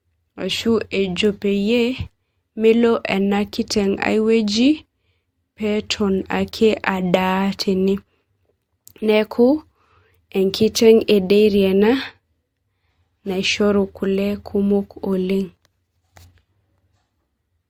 ashuu ejo peyie melo ana kiteng ai weueji peeton ake adaa tene neeku enkireng e deiri ena nashoru kule kumok oleng